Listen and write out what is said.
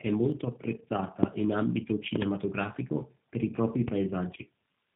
è molto apprezzata in ambito cinematografico per i propri paesaggi.